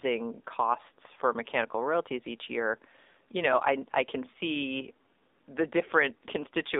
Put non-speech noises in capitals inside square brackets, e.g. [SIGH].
rising costs for mechanical royalties each year, you know, I I can see the different [LAUGHS] constituents,